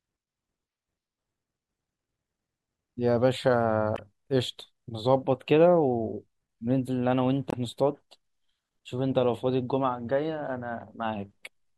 يا باشا قشطة نظبط كده وننزل أنا وأنت نصطاد شوف أنت لو فاضي الجمعة الجاية أنا معاك